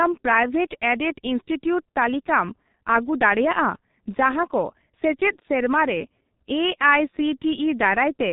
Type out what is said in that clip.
private aided institute ᱛᱟᱹᱞᱤᱠᱟᱢ ᱟᱹᱜᱩ ᱫᱟᱲᱮᱭᱟᱜᱼᱟ ᱡᱟᱦᱟᱸᱠᱚ ᱥᱮᱪᱮᱫ ᱥᱮᱨᱢᱟ ᱨᱮ ᱮᱹᱟᱭᱹᱥᱤᱹᱴᱤᱹᱤ ᱫᱟᱨᱟᱭᱛᱮ